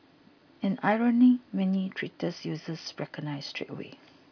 an irony many Twitter users recognised straight away